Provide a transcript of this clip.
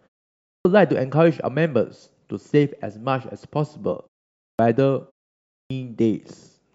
like to encourage our members to save as much as possible weather rainy days